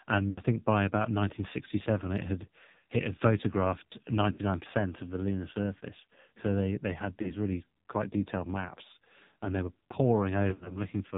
And think by about 1967, it had hit, had photographed 99% of the lunar surface. So they they had these really quite detailed maps, and they were poring over them, looking for